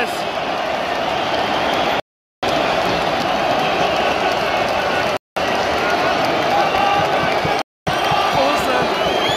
this.